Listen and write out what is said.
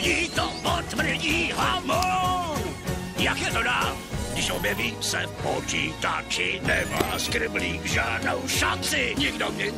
smrdí, to potvrdí smrdí, Hamoun. Jak je to dám? Když objeví se v počítači, nemá skrblík žádnou šanci. Nikdo mě